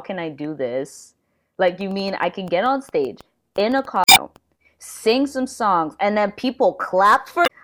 can i do this like you mean i can get on stage in a costume sing some songs and then people clap for